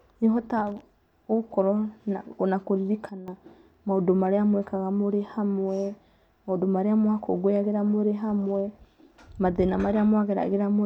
nĩ ũhotaga gũkorwo na kũririkana maũndũ marĩa mwekaga mũrĩ hamwe, maũndũ marĩa mwa kũngũyagĩra mũrĩ hamwe, mathĩna marĩa mwageragĩra